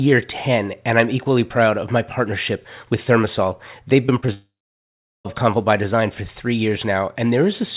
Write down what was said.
year 10, and I'm equally proud of my partnership with ThermaSol. They've been presenting of Convo by Design for three years now, and there is a